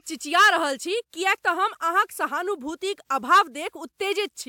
चिचिया रहल छी किएक तँ हम अहाँक सहानुभूतिक अभाव देखि उत्तेजित छी।